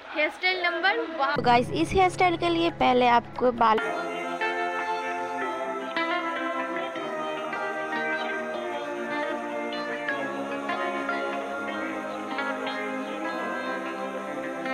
hair style number guys इस hair style के लिए पहले आपको बाल